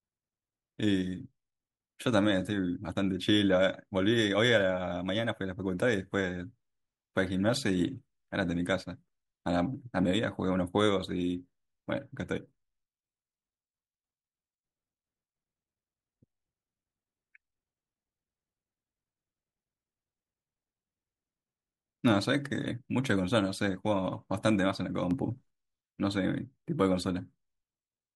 Y yo también estoy bastante chill. a- Volví hoy a la mañana, fui a la facultad y después fui al gimnasio y ahora de mi casa. A la, a mediodía jugué unos juegos y bueno, acá estoy. No, sabes que muchas consolas, no sé, juego bastante más en la compu. No sé qué tipo de consola.